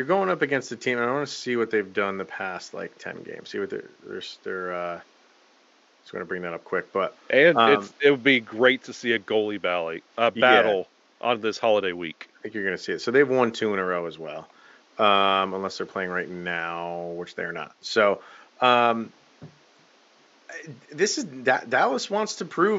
going up against a team. I want to see what they've done the past like ten games. See what they're they're, they uh, going to bring that up quick, but and um, it would be great to see a goalie ballet, a uh, battle yeah. on this holiday week. I think you're going to see it. So they've won two in a row as well, um, unless they're playing right now, which they're not. So um, this is da- Dallas wants to prove